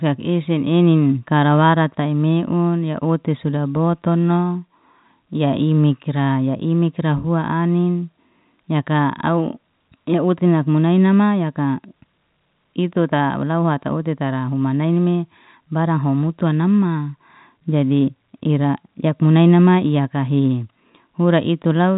isin enin kara warata imeun ya uti suda botuno, ya imekera ya imekera hua anin yaka au uti nak munainama yaka itu ta law hata uti tara humanainime barangho mut'o nama jadi ira yak munaina nama yakahe ura itu law